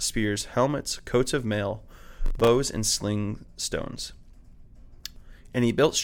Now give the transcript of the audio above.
spears, helmets, coats of mail, bows, and sling stones. And he built